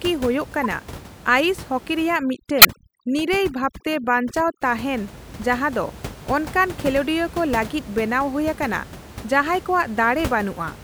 ᱦᱳᱭᱚᱜ ᱠᱟᱱᱟ ice hockey ᱨᱮᱭᱟᱜ ᱢᱤᱫᱴᱟᱝ ᱱᱤᱨᱟᱹᱭ ᱵᱷᱟᱵᱛᱮ ᱵᱟᱧᱪᱟᱣ ᱛᱟᱦᱮᱱ ᱡᱟᱦᱟᱸ ᱫᱚ ᱚᱱᱠᱟᱱ ᱠᱷᱤᱞᱳᱸᱰᱤᱭᱟᱹ ᱠᱚ ᱞᱟᱹᱜᱤᱫ ᱵᱮᱱᱟᱣ ᱦᱳᱭ ᱟᱠᱟᱱᱟ ᱡᱟᱦᱟᱸᱭ ᱠᱚᱣᱟᱜ ᱫᱟᱲᱮᱹ ᱵᱟᱱᱩᱜᱼᱟ ᱾